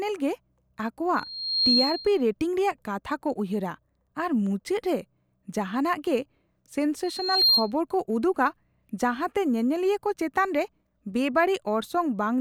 channel ᱜᱮ ᱟᱠᱚᱣᱟᱜ T R P rating ᱨᱮᱭᱟᱜ ᱠᱟᱛᱷᱟ ᱠᱚ ᱩᱭᱦᱟᱹᱨᱟ ᱟᱨ ᱢᱩᱪᱟᱹᱫ ᱨᱮ ᱡᱟᱦᱟᱱᱟᱜ ᱜᱮ ᱥᱮᱱᱥᱮᱥᱚᱱᱟᱞ ᱠᱷᱚᱵᱚᱨ ᱠᱚ ᱩᱫᱩᱜᱟ ᱡᱟᱦᱟᱸᱛᱮ ᱧᱮᱧᱮᱞᱤᱭᱟᱹ ᱠᱚ ᱪᱮᱛᱟᱱ ᱨᱮ ᱵᱮᱼᱵᱟᱹᱲᱤᱡ ᱚᱨᱥᱚᱝ ᱵᱟᱝ